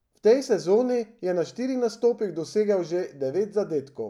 V tej sezoni je na štirih nastopih dosegel že devet zadetkov.